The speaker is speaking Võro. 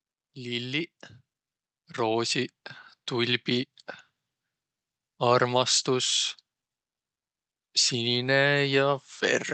Lilliq, roosiq, tulbiq, armastus, sinine ja verrev.